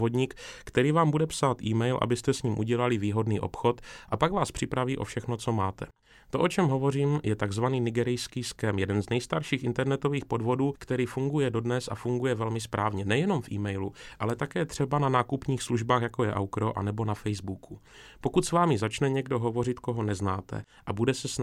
podvodník, který vám bude psát e-mail, abyste s ním udělali výhodný obchod a pak vás připraví o všechno, co máte. To, o čem hovořím, je tzv. nigerijský skem, jeden z nejstarších internetových podvodů, který funguje dodnes a funguje velmi správně, nejenom v e-mailu, ale také třeba na nákupních službách, jako je Aukro, anebo na Facebooku. Pokud s vámi začne někdo hovořit, koho neznáte, a bude se